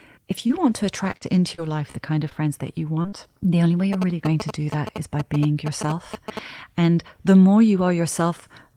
if you want to attract into your life the kind of friends that you want, the only way you're really going to do that is by being yourself. And the more you are yourself,